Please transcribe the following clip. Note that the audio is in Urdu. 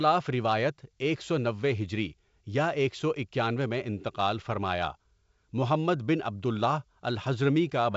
روایت ایک سو نوے ہجری یا ایک سو اکانوے میں انتقال فرمایا، محمد بن عبداللہ الحضرمی کا